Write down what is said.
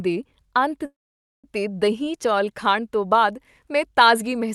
ਦੇ ਅੰਤ 'ਤੇ ਦਹੀਂ ਚੌਲ ਖਾਣ ਤੋਂ ਬਾਅਦ ਮੈਂ ਤਾਜ਼ਗੀ